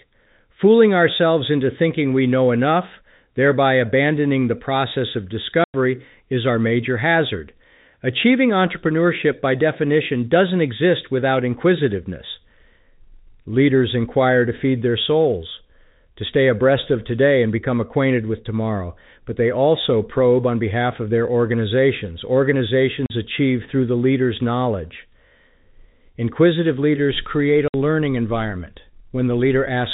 Fooling ourselves into thinking we know enough, thereby abandoning the process of discovery, is our major hazard. Achieving entrepreneurship, by definition, doesn't exist without inquisitiveness. Leaders inquire to feed their souls to stay abreast of today and become acquainted with tomorrow, but they also probe on behalf of their organizations. Organizations achieve through the leader's knowledge. Inquisitive leaders create a learning environment. When the leader asks